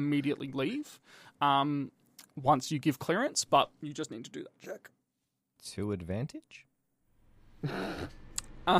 immediately leave um, once you give clearance, but you just need to do that check. To advantage?